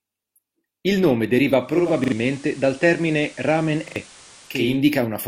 Il nome deriva probabilmente dal termine "ramen'e", che indica una